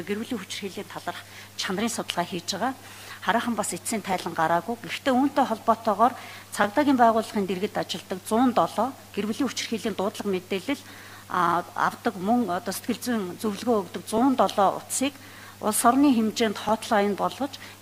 буй гэр бүлийн хүчирхийллийн талаарх чанарын судалгаа хийж байгаа. Хараахан бас эцсийн тайлан гараагүй. Гэхдээ үүнтэй холбоотойгоор цагдаагийн байгууллагын дэргэд ажилладаг 107 гэр бүлийн хүчирхийллийн дуудлага мэдээлэл авдаг мөн одоо сэтгэл зүйн зөвлөгөө өгдөг 107 утсыг улс орны хэмжээнд хотлайн болгож